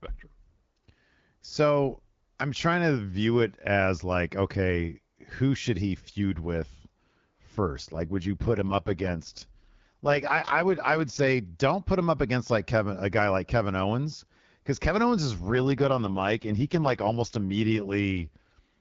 spectrum. So I'm trying to view it as like, okay, who should he feud with first? Like, would you put him up against? Like, I, I would I would say don't put him up against like Kevin a guy like Kevin Owens because Kevin Owens is really good on the mic and he can like almost immediately